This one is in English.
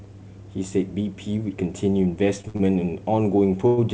he said B P would continue investment in ongoing projects